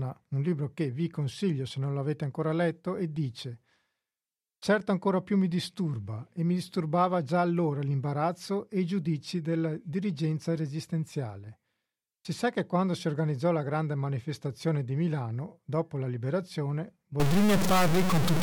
un libro che vi consiglio se non l'avete ancora letto, e dice Certo ancora più mi disturba e mi disturbava già allora l'imbarazzo e i giudizi della dirigenza resistenziale. Si sa che quando si organizzò la grande manifestazione di Milano, dopo la liberazione, Boldrini e Parri con tutti